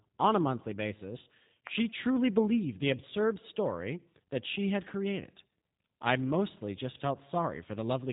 on a monthly basis, she truly believed the absurd story that she had created. I mostly just felt sorry for the lovely